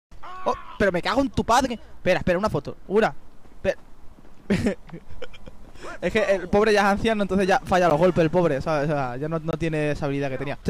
Oh, pero me cago en tu padre. Espera, espera, una foto. Una. es que el pobre ya es anciano, entonces ya falla los golpes, el pobre, ¿sabes? ya no, no tiene esa habilidad que tenía. ¡Este